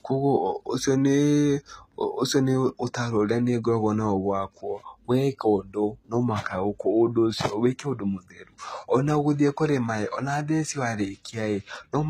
kuoguo ũcio nĩĩ ũcio nĩ ũtaaro ũrĩa niĩ ngoragwo naguo gwakwa, weka ũndũ no mũhaka ũndũ ũcio wĩke ũndũ mũtheru. Ona gũthiĩ kũrĩma-ĩ, ona theci warĩkia-ĩ no